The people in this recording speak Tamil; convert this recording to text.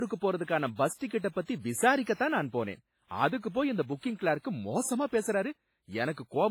போறதுக்கான பஸ் டிக்கெட்ட பத்தி விசாரிக்க தான் நான் போனேன், அதுக்கு போய் அந்த புக்கிங் கிளார்க் மோசமா பேசுறாரு, எனக்கு